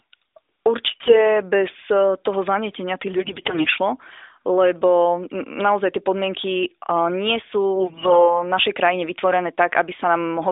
Určite bez eh, toho zanietenia tých ľudí by to nešlo, lebo naozaj tie podmienky eh, nie sú v našej krajine vytvorené tak, aby sa nám